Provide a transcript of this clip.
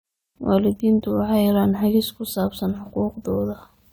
Waalidiintu waxay helaan hagis ku saabsan xuquuqdooda.